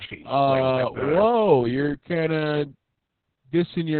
Uh, like, whoa, you're kind of dissing your